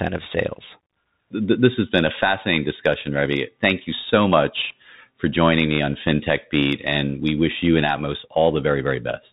of sales. This has been a fascinating discussion, Ravi. Thank you so much for joining me on FinTech Beat, and we wish you and Atmos all the very, very best.